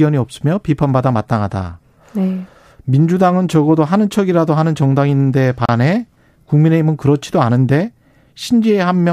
없으며 비판받아 마땅하다. 네. 민주당은 적어도 하는 척이라도 하는 정당인데 반해 국민의힘은 그렇지도 않은데 신지에 한명